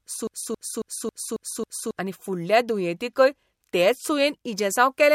आनी फुडल्या दुयेंतीकय तेच सुयेन इंजेसांव केलें